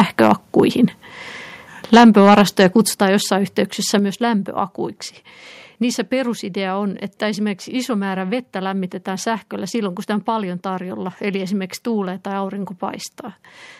sähköakkuihin. Lämpövarastoja kutsutaan jossain yhteyksissä myös lämpöakuiksi. Niissä perusidea on, että esimerkiksi iso määrä vettä lämmitetään sähköllä silloin, kun sitä on paljon tarjolla, eli esimerkiksi tuulee tai aurinko paistaa.